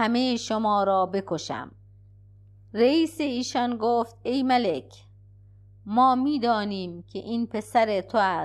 همه شما را بکشم رئیس ایشان گفت ای ملک ما میدانیم که این پسر تو است